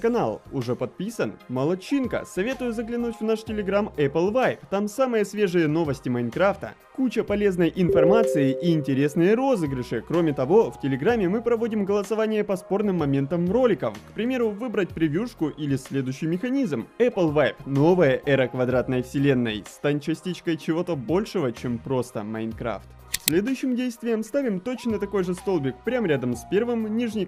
канал. Уже подписан? Молодчинка! Советую заглянуть в наш телеграм Apple Vibe, там самые свежие новости Майнкрафта, куча полезной информации и интересные розыгрыши. Кроме того, в телеграме мы проводим голосование по спорным моментам роликов, к примеру, выбрать превьюшку или следующий механизм. Apple Vibe – новая эра квадратной вселенной, стань частичкой чего-то большего, чем просто просто Майнкрафт. Следующим действием ставим точно такой же столбик прямо рядом с первым, нижний